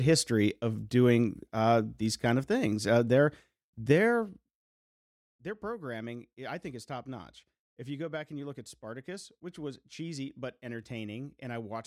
history of doing uh, these kind of things. Uh, their their their programming, I think, is top notch. If you go back and you look at Spartacus, which was cheesy but entertaining, and I watched